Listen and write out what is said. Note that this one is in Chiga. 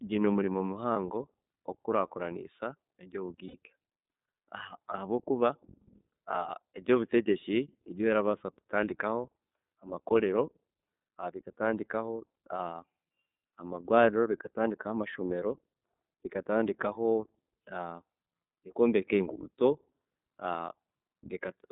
byiine omurimo muhango okukuraakuranisa ebyobugeinga ahabwokuba ebyobutegyeki nibyo birabaasa kutandikaho amakorero, bikatandikaho amashomero, bikatandikaho bikombeka enguudo,